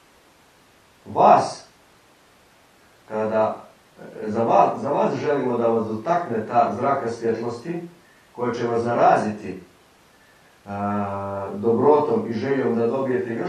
vas kada e, za vas, za vas želimo da vas dotakne ta zraka svjetlosti koja će vas zaraziti e, dobrotom i željom da dobijete još